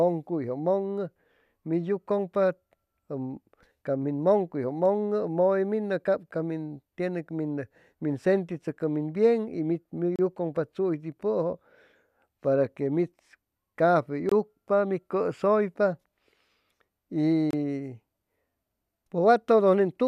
muncuyju mugn'u mi yucugn'pa um ca min mugn' cuy u mugn'u u muwe minju cab ca min tiene que min sentishucu min bien y mi mi yucugn'pa tsujiti puju para que mits cafey ucpa mi cushuypa y pu wa tudu nen